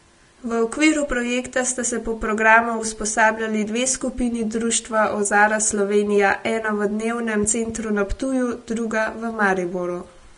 V okviru projekta sta se po programu usposabljali dve skupini Društva Ozara Slovenija, ena v dnevnem centru na Ptuju, druga v Mariboru.